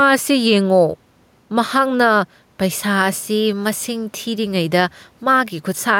ꯑꯁꯦ ꯌꯦꯡꯉꯣ꯫ ꯃꯍꯥꯛꯅ ꯄꯩꯁꯥ ꯑꯁꯤ ꯃꯁꯤꯡ ꯊꯤꯔꯤꯉꯩꯗ ꯃꯥꯒꯤ ꯈꯨꯠꯁꯥ